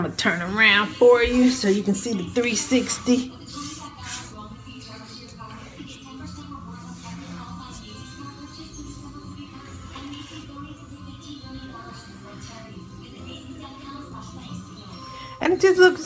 gonna turn around for you so you can see the 360 just looks